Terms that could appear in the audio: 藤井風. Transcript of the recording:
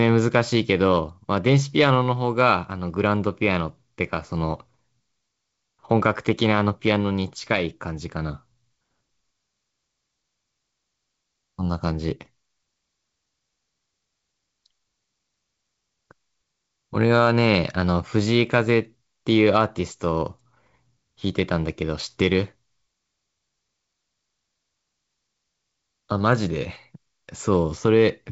明難しいけど、まあ電子ピアノの方が、あの、グランドピアノってか、その、本格的なあのピアノに近い感じかな。そんな感じ。俺はね、あの、藤井風っていうアーティストを弾いてたんだけど、知ってるあ、マジで。そう、それ、